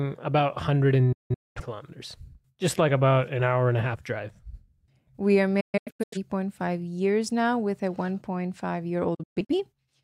about 120 kilometers. Just like about an hour and a half drive. We are married for 3.5 years now with a 1.5 year old baby.